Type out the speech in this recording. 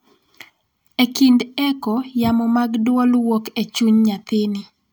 E kinde echo, yamo mag dwol wuok e chuny nyathini.